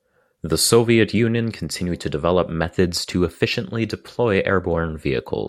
The Soviet Union continued to develop methods to efficiently deploy airborne vehicles.